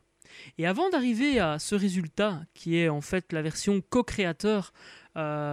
Et avant d'arriver à ce résultat, qui est en fait la version co-créateur